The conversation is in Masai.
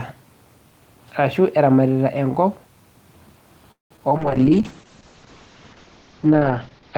arashu eramatita enkop omali naa